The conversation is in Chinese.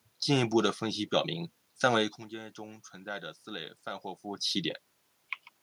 进一步的分析表明三维空间中存在着四类范霍夫奇点。